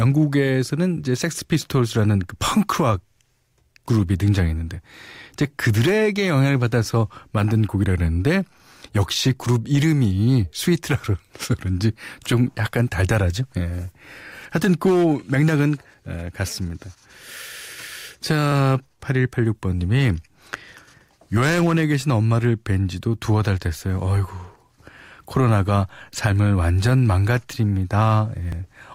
영국에서는 이제 섹스 피스톨스라는 그 펑크락 그룹이 등장했는데 이제 그들에게 영향을 받아서 만든 곡이라 그랬는데 역시 그룹 이름이 스위트라 그 그런지 좀 약간 달달하죠. 예. 하여튼 그 맥락은 어, 같습니다. 자, 8186번님이 요양원에 계신 엄마를 뵌 지도 두어 달 됐어요. 어이구. 코로나가 삶을 완전 망가뜨립니다. 예.